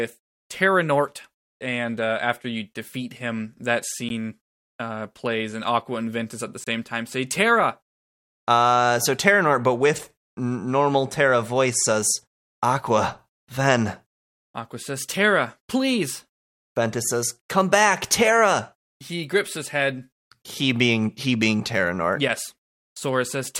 Terranort, and uh, after you defeat him, that scene uh, plays, and Aqua and Ventus at the same time say Terra. Uh, so Terranort, but with n- normal Terra voice, says Aqua, Ven. Aqua says Terra, please. Ventus says, "Come back, Terra." He grips his head. He being he being Terranort. Yes. Sora says,